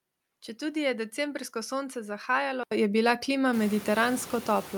Četudi je decembrsko sonce zahajalo, je bila klima mediteransko topla.